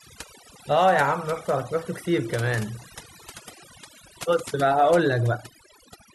اه يا عم رحت رحت كتير كمان بص بقى هقول لك بقى